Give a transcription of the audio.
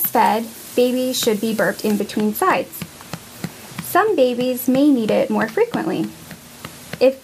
breastfed, baby should be burped in between sides. Some babies may need it more frequently. If